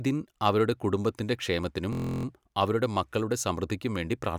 അവരുടെ കുടുംബത്തിൻ്റെ ക്ഷേമത്തിനും അവരുടെ മക്കളുടെ സമൃദ്ധിക്കും വേണ്ടി